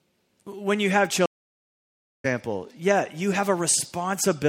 When you have children, example, yeah, you have a responsibility